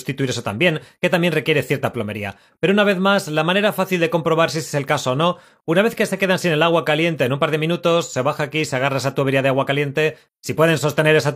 sustituir eso también, que también requiere cierta plomería. Pero una vez más, la manera fácil de comprobar si ese es el caso o no, una vez que se quedan sin el agua caliente en un par de minutos, se baja aquí, se agarra esa tubería de agua caliente, si pueden sostener esa